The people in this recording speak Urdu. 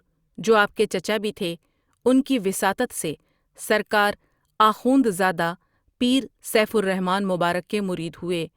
جو آپ کے چچا بھی تھے ان کی وساطت سے سر کار آخوندزادہ پیر سیف الر حمن مبارک کے مرید ہوئے